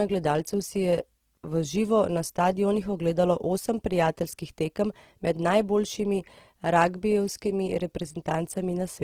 gledalcev si je v živo na stadionih ogledalo osem prijateljskih tekem med najboljšimi ragbijevskimi reprezentancami na